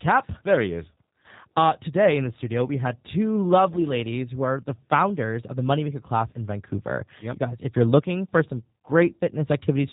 recap. There he is. Uh, today in the studio, we had two lovely ladies who are the founders of the Moneymaker class in Vancouver. Yep. You guys, if you're looking for some great fitness activities